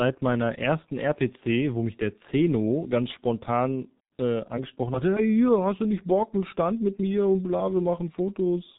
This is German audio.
seit meiner ersten RPC, wo mich der Zeno ganz spontan äh, angesprochen hatte, hey, hier, hast du nicht Bock, einen Stand mit mir und bla, wir machen Fotos.